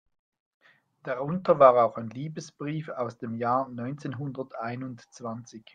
Darunter war auch ein Liebesbrief aus dem Jahr neunzehnhunderteinundzwanzig.